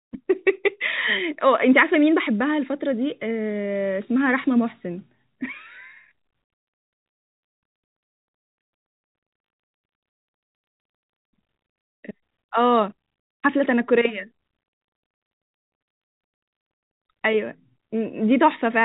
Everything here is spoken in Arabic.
اه انت عارفه مين بحبها الفتره دي آه، اسمها رحمه محسن اه حفله تنكريه ايوه م- دي تحفة